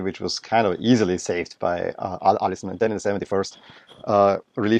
which was kind of easily saved by uh, And then in the 71st, uh, relief